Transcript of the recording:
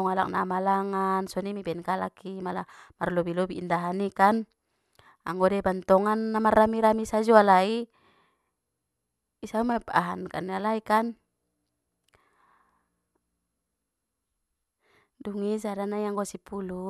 alak na malangan soni me ibaen kalak i mala marlobi-lobi indahani kan anggo deban tongan na mar rami-rami sajo alai, i sajo ma ahan kan ni alai kan, dungi sada nai anggo sipulut